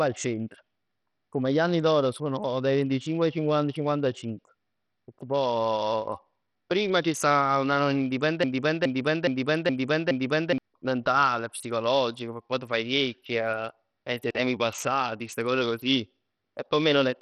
al centro. Come gli anni d'oro sono dai venticinque ai cinquant cinquantacinque, pecchè poj prima ci sta una non indipendenza mentale, psicologico, poj t' faj viecch. Ai tuoi tempi passati, ste cose così. E p' me non è